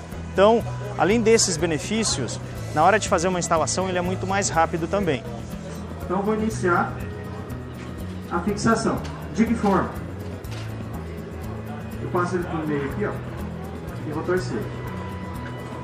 Então, além desses benefícios, na hora de fazer uma instalação ele é muito mais rápido também. Então vou iniciar a fixação. que forma. Eu passo ele por meio aqui, ó. E vou torcer.